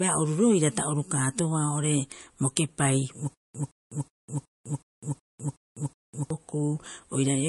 eipaareha oru roira ta o rukaatobaa oo'ore bo kepai. Bo okuu oiraarei